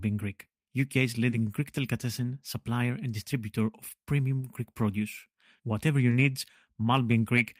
and Greek, UK's leading Greek delicatessen supplier and distributor of premium Greek produce. Whatever your needs, Maltby and Greek